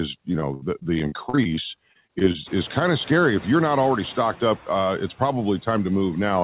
is you know, the, the increase is is kind of scary. If you're not already stocked up, uh, it's probably time to move now.